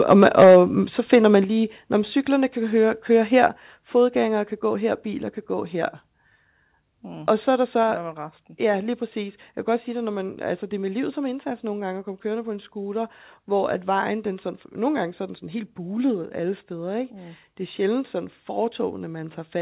og, man, og så finder man lige, når cyklerne kan køre, køre her, fodgængere kan gå her, biler kan gå her. Mm. Og så er der så... Der resten. Ja, lige præcis. Jeg kan godt sige det, når man, altså det er med liv som indsats nogle gange at komme kørende på en scooter, hvor at vejen, den sådan, nogle gange så er den sådan helt bulet alle steder. Ikke? Mm. Det er sjældent sådan fortogene, man tager fat